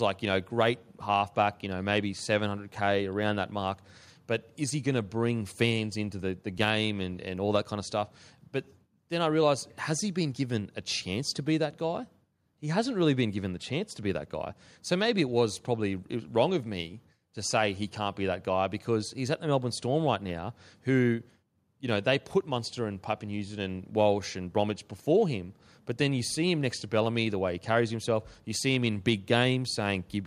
like, you know, great halfback, you know, maybe 700k around that mark. But is he going to bring fans into the, the game and, and all that kind of stuff? then I realized, has he been given a chance to be that guy? He hasn't really been given the chance to be that guy. So maybe it was probably wrong of me to say he can't be that guy because he's at the Melbourne Storm right now, who, you know, they put Munster and Papenhuyzen and Walsh and Bromwich before him. But then you see him next to Bellamy, the way he carries himself. You see him in big games saying, give